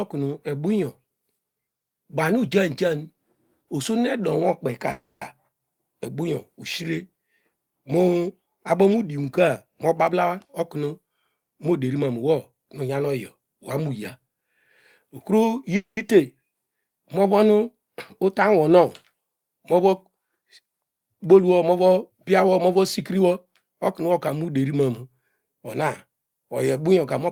okuru ebunyo bani ujan ujan osom edonwokpeyka ebunyo mosh ini abomi udunka mobablawa nu no deri ma wo nu unyanoyi wo abom uya ikri yite mo von utanwonow no vo bolowo movo bianwo mo sikiriwo oknu noka muderimanu ona oyi ebuka